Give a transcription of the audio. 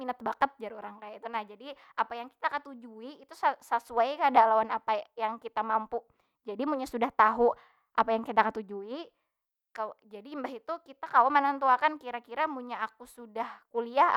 minat bakat jar urang, kaytu nah. Jadi apa yang kita katujui itu sasuai kada lawan apa yang kita mampu? Jadi munnya sudah tahu apa yang kita katujui, jadi imbah itu kita kawa manantuakan. Kira- kira munnya aku sudah kuliah,